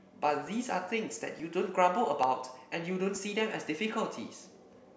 but these are things that you don't grumble about and you don't see them as difficulties